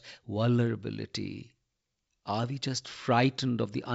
vulnerability? Are we just frightened of the